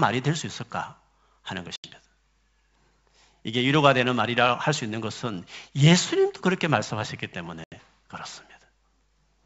말이 될 수 있을까 하는 것입니다. 이게 위로가 되는 말이라 할 수 있는 것은 예수님도 그렇게 말씀하셨기 때문에 그렇습니다.